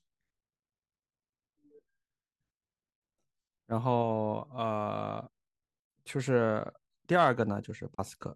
然后呃，就是第二个呢，就是巴斯克。